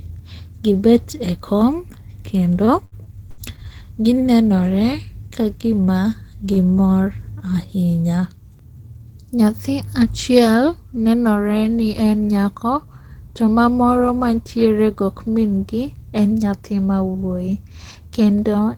gibet e kom kendo ginenore kagima gimor ahinya. Nyathi achiel nenore ni en nyako, to mamoro mantiere gok min gi en nyathi mawuoyi, kendo